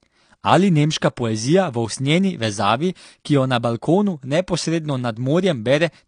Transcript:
Ali nemška poezija v usnjeni vezavi, ki jo na balkonu neposredno nad morjem bere